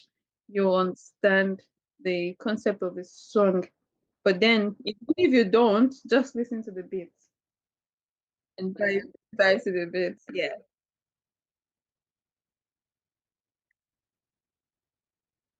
you understand the concept of the song. But then if, if you don't, just listen to the beats and try try to the beats. Yeah,